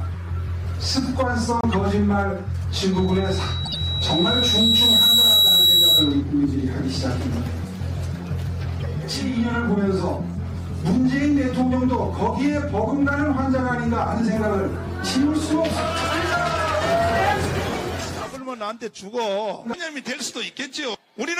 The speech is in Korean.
습관성 거짓말 친구분의 사, 정말 중증 환자 같다는 생각을 우리 국민들이 하기 시작한 거예요. 12년을 보면서 문재인 대통령도 거기에 버금가는 환자가 아닌가 하는 생각을 지울 수가 없습니다. 그러면 나한테 죽어. 왜냐면 될 수도 있겠지요. 우리는